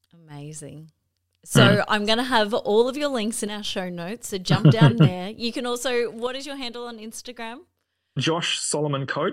Amazing. So mm. I'm going to have all of your links in our show notes. So jump down there. You can also, what is your handle on Instagram? Josh Solomon Coach.